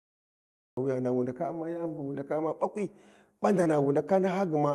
wuyana wu ndaka umma yani bu wu ndaka umma bakwai bandana wu ndaka nah agma